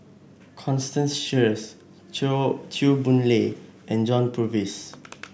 Constance Sheares Chew Chew Boon Lay and John Purvis